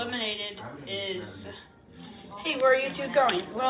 eliminated is, hey, where are you two going? Well,